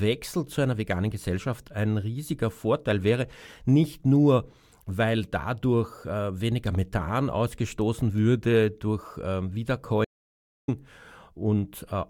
Wechsel zu einer veganen Gesellschaft ein riesiger Vorteil wäre, nicht nur weil dadurch äh, weniger Methan ausgestoßen würde durch äh, Mägen und äh,